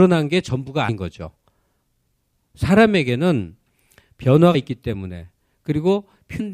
드러난 게 전부가 아닌 거죠. 사람에게는 변화가 있기 때문에 그리고 표현된